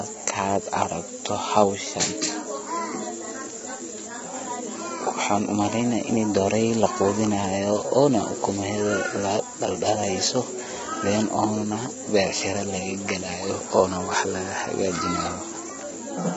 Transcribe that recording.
markadh aragto xowshaan, waxaan umaleyna ini dhorey laqudhinixayo ona ukumuxedha daaldaleyso ,ona becshira lagagalayo ona wax lagahagajinayo.